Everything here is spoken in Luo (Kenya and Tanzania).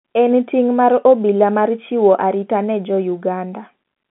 En ting' mar obila mar chiwo arita ne jo Uganda.